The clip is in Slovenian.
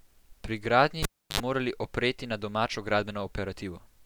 Pri gradnji morali opreti na domačo gradbeno operativo.